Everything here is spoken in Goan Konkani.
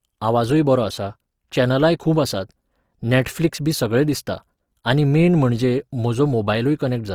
आवाजूय बरो आसा, चॅनलांय खूब आसात, नॅटफ्लिक्सबी सगळें दिसता, आनी मेन म्हणजे म्हजो मोबायलूय कनॅक्ट जाता.